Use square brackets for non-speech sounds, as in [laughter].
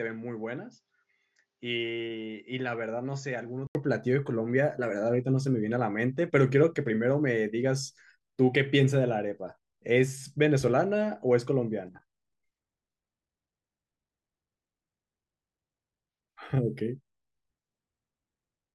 ven muy buenas. Y, y la verdad, no sé, algún otro platillo de Colombia, la verdad ahorita no se me viene a la mente, pero quiero que primero me digas tú qué piensas de la arepa. ¿Es venezolana o es colombiana? [laughs] Ok.